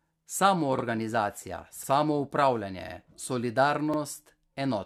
Samoorganizacija, samoupravljanje, solidarnost,